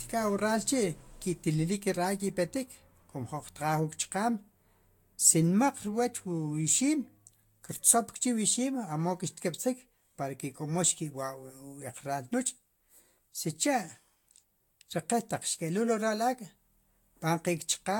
ru ral chi ki'tililik ri ral ak' chi kipetik komo jroq tqaj wu kchiam si nmaq rwoch wi xim kertzop kchi wi ixim komo ke xkeb'stjik par que komo xki wa wu q'ek ral nuch' si cha ri qe taq xkelul wu ral ak' tb'an qik chiam